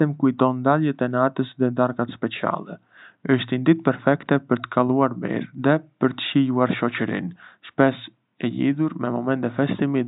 më kujton daljet e natës dhe darkat speciale. Është një ditë perfekte për të kaluar mirë dhe për të shijuar shoçërinë, shpesh e lidhur me momente festimi